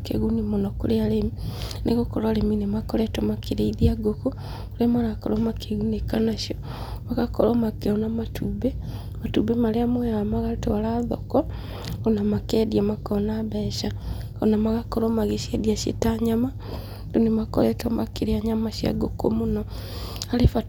kĩguni mũno kurĩ arĩmi, nĩ gũkorwo arĩmi nĩ makoretwo makĩrĩithia ngũkũ, kũrĩa marakorwo makĩgunĩka nacio. Magakorwo makĩona matumbĩ, matumbĩ marĩa moyaga magatwara thoko ona makendia makona mbeca. Ona magakorwo magĩciendia ciĩ ta nyama; andũ nĩmakoretwo makĩrĩa nyama cia ngũkũ mũno. Harĩ bata